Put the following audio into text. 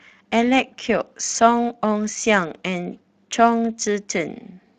Alec Kuok Song Ong Siang and Chong Tze Chien